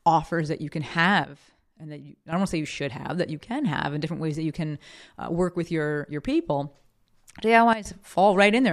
offers that you can have and that you, I don't want to say you should have, that you can have and different ways that you can uh, work with your, your people, DIYs fall right in there